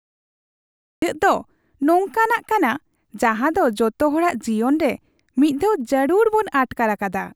ᱵᱷᱤᱡᱟᱹᱜ ᱫᱳ ᱱᱚᱝᱠᱟᱱᱟᱜ ᱠᱟᱱᱟ ᱡᱟᱦᱟᱸ ᱫᱚ ᱡᱚᱛᱚ ᱦᱚᱲᱟᱜ ᱡᱤᱭᱚᱱ ᱨᱮ ᱢᱤᱫ ᱫᱷᱟᱣ ᱡᱟᱹᱨᱩᱲ ᱵᱚᱱ ᱟᱴᱠᱟᱨ ᱟᱠᱟᱫᱼᱟ ᱾